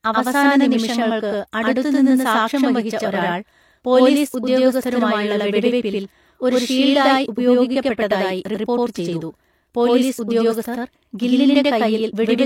അവസാന നിമിഷങ്ങൾക്ക്, അടുത്തുനിന്ന് സാക്ഷ്യം വഹിച്ച ഒരാൾ, പോലീസ് ഉദ്യോഗസ്ഥരുമായുള്ള വെടിവയ്പിൽ, ഒരു ഷീൽഡായി ഉപയോഗിക്കപ്പെട്ടതായി റിപ്പോർട്ടുചെയ്‌തു. പോലീസ് ഉദ്യോഗസ്ഥർ ഗില്ലിൻ്റെ കൈയിൽ വെടിവെച്ചു